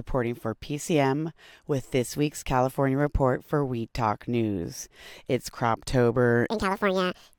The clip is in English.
reporting for PCM with this week's California report for Weed Talk News. It's Croptober in California